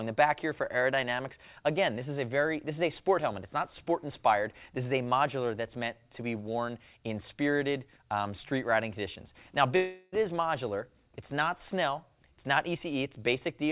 the back here for aerodynamics. Again, this is a very, this is a sport helmet. It's not sport inspired. This is a modular that's meant to be worn in spirited um, street riding conditions. Now, being is modular, it's not Snell, it's not ECE, it's basic